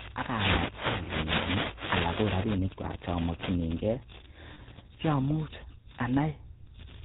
ak anan ko rabinikwak che omokinige siamucha anai